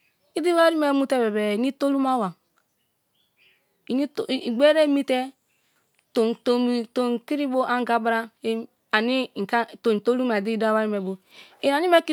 idiri wari me mu te bebe ini toluma wa ini gbere emite tom kiri bu anga bra tomi tolumai diri dawa wari me bu i ane me ke